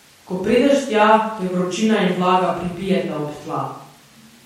Ko prideš tja, te vročina in vlaga pribijeta ob tla.